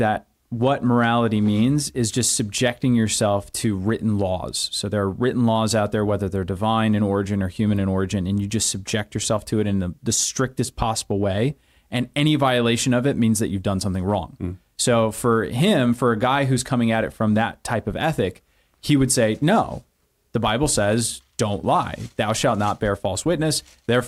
that what morality means is just subjecting yourself to written laws. So there are written laws out there, whether they're divine in origin or human in origin, and you just subject yourself to it in the, the strictest possible way. And any violation of it means that you've done something wrong. Mm. So for him, for a guy who's coming at it from that type of ethic, he would say, no, the Bible says, don't lie. Thou shalt not bear false witness.